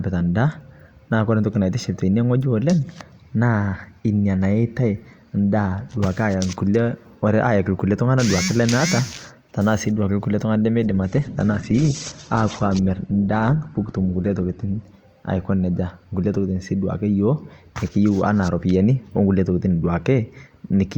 nanapitaaa ndaa naa kore ntoki naiiship teinie ng'oji oleng' naa inia nayeitai ndaa ayaa ndaa ayaki lkulie tung'anaa duake lemeata tanaa sii duake lkulie tung'ana lemeidim atee tanaa sii apu amir ndaa pukutum nkulie tokitin aiko nejaa nkulie tokitin sii duake yoo nikiyeu anaa ropiyani onkulie tokitin duakee